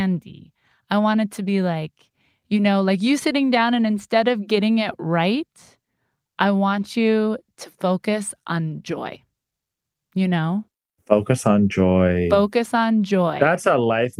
candy. I want it to be like, you know, like you sitting down and instead of getting it right, I want you to focus on joy, you know? Focus on joy. Focus on joy. That's a life